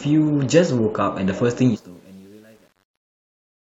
you just woke and the first thing you to and you realize a hundred years have passed